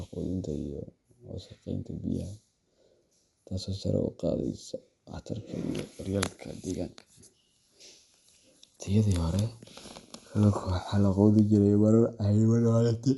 quudinta iyo wasakheynta biyaha, taasoo sare u qaadaysa waxtarka iyo daryeelka deegaanka. Waqtiyadii hore, kalluunka waxaa la quudin jiray marar cayiman maalintii